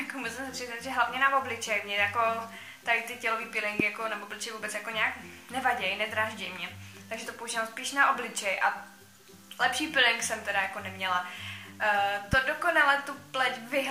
jako myslím, že hlavně na obličej, mě jako tady ty tělový peelingy jako, nebo obličej vůbec jako nějak nevaděj, nedrážděj mě. Takže to používám spíš na obličej a lepší peeling jsem teda jako neměla. Uh, to dokonale tu pleť vyhladí,